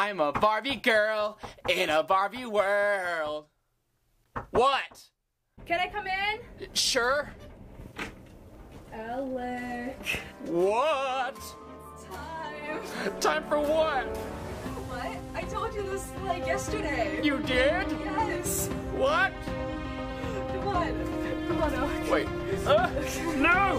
I'm a Barbie girl in a Barbie world. Can I come in? Sure. Elek. What? It's time. Time for what? What? I told you this like yesterday. You did? Yes. What? Come on. Come on, Elek. Wait. Uh,